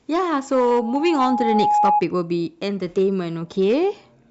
ya so moving on to the next topic will be entertainment okay